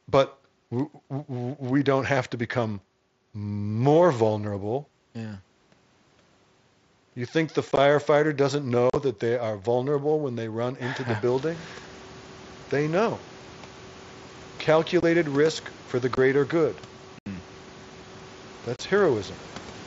But we don't have to become more vulnerable. Yeah. You think the firefighter doesn't know that they are vulnerable when they run into the building? They know. Calculated risk for the greater good. Mm. That's heroism.